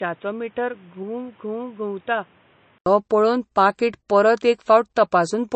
रिक्षाचो meter घुंव घुंव घुंवता तो पळोवन पाकीट परत एक फावट तपासून